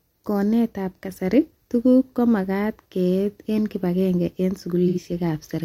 konetab kasarii, tuguk komagat keet ek kibagenge eng skulishek ak